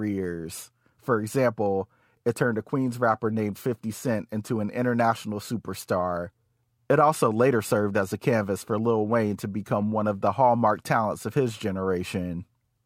careers. For example, it turned a Queens rapper named 50 Cent into an international superstar. It also later served as a canvas for Lil Wayne to become one of the hallmark talents of his generation.